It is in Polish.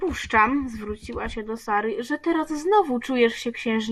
Przypuszczam — zwróciła się do Sary — że teraz znowu czujesz się księżniczką.